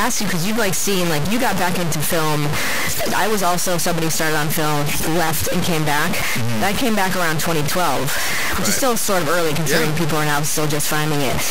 ask you because you've like seen like you got back into film I was also somebody who started on film, left, and came back. Mm-hmm. That came back around 2012, which right. is still sort of early considering yeah. people are now still just finding it.